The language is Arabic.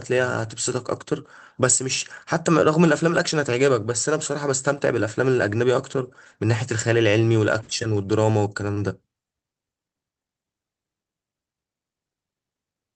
هتلاقيها هتبسطك اكتر بس مش حتى م- رغم ان الافلام الاكشن هتعجبك بس انا بصراحه بستمتع بالافلام الاجنبي اكتر من ناحيه الخيال العلمي والاكشن والدراما والكلام ده